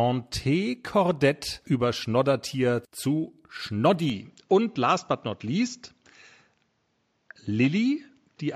Santé Cordett über Schnoddertier zu Schnoddy. Und last but not least, Lilly, die